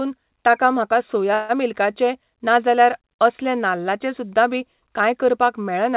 ताका म्हाका सोया मिल्काचें ना जाल्यार असलें नाल्लाचें सुद्दां बी काय करपाक मेळना